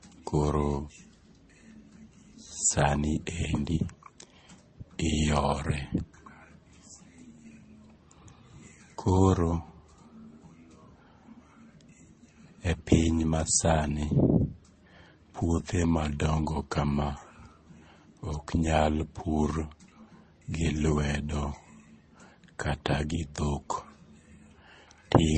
koro sani endi iyore. Koro e piny masani puothe madongo kama, ok nyal pur gilwedo kata gidhokl. Tinga